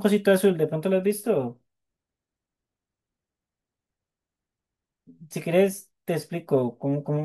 cosito azul, ¿de pronto lo has visto? Si quieres, te explico cómo, cómo,